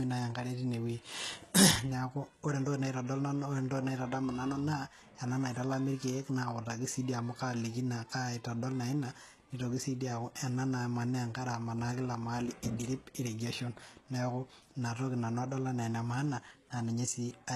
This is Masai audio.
naake enkare tinewueji neaku ore entoki naitadamu nanu nitoki si aaku ena namanaa enkare e drip irrigation na inatoki adol anaa enemaana na ninye